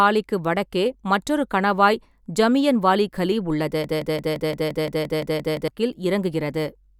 காலிக்கு வடக்கே மற்றொரு கணவாய் ஜமியன்வாலி கலி உள்ளது, பள்ளத்தாக்கில் இறங்குகிறது.